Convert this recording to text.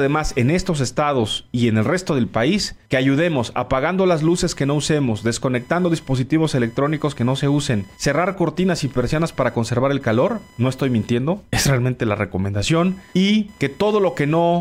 además en estos estados y en el resto del país que ayudemos apagando las luces que no usemos, desconectando dispositivos electrónicos que no se usen, cerrar cortinas y persianas para conservar el calor, no estoy mintiendo, es realmente la recomendación, y que todo lo que no